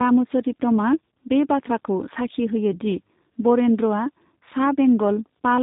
रामचरितमआ बे बाथ्राखौ साखि होयोदि बरेन्द्रआ सा बेंगल